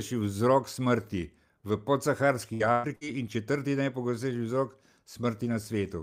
vzrok smrti v podsaharski Afriki in četrti najpogostejši vzrok smrti na svetu.